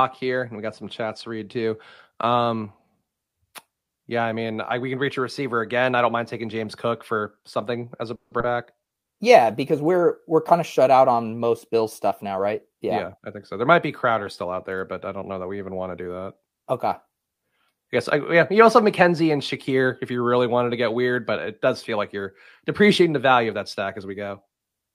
here, and we got some chats to read too. Um, yeah, I mean, I, we can reach a receiver again. I don't mind taking James Cook for something as a bring back. Yeah, because we're we're kind of shut out on most Bill stuff now, right? Yeah. yeah, I think so. There might be Crowder still out there, but I don't know that we even want to do that. Okay. I guess I, yeah, you also have McKenzie and Shakir if you really wanted to get weird, but it does feel like you're depreciating the value of that stack as we go.